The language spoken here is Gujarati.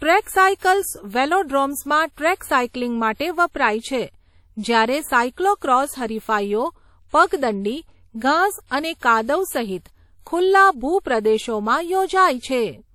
ટ્રેક સાઇકલ્સ વેલોડ્રોમ્સમાં ટ્રેક સાઇકલિંગ માટે વપરાય છે, જ્યારે સાઇક્લો ક્રોસ હરિફાઇઓ પગદંડી, ઘાસ અને કાદવ સહિત ખુલ્લા ભૂપ્રદેશોમાં યોજાય છે.